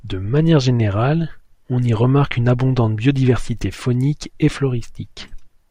De manière générale, on y remarque une abondante biodiversité faunique et floristique.